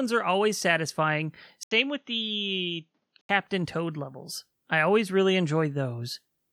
ones are always satisfying. Same with the Captain Toad levels. I always really enjoy those.